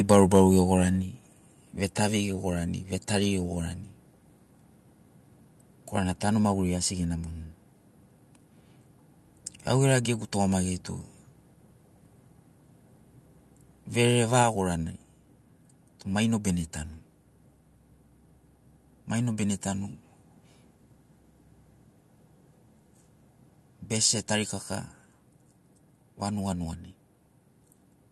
barubaru ge gorani vetavi ge gorani vetari ge gorani korana tanu maguriri asi ge namoni au geregagu gegu tugamagi ai tu verere vaga oranai tu maino bene tanu. maino bene tanu bese tarikaka vanuga nuganai